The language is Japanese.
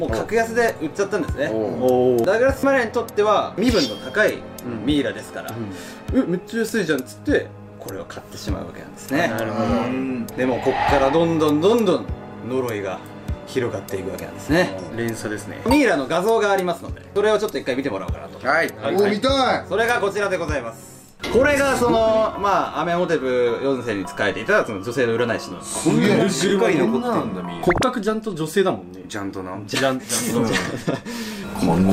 もう格安で売っちゃったんですねダグラス・マレーにとっては身分の高いミイラですから、うん、めっちゃ安いじゃんっつってこれを買ってしまうわけなんですねなるほどでもこっからどんどんどんどん呪いが広がっていくわけなんですね連鎖ですねミイラの画像がありますのでそれをちょっと一回見てもらおうかなとはい、はい、お見たいそれがこちらでございますこれがそのまあアメモテブ4世に仕えていたその女性の占い師のこんなしっかり残って骨格ちゃんと女性だもんねちゃんとなちゃんとこん